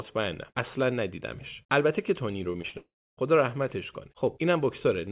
مطمئنم اصلا ندیدمش البته که تونی رو میشناسم خدا رحمتش کنه خب اینم بکسوره